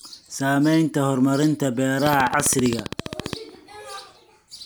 Saamaynta horumarinta beeraha casriga ah.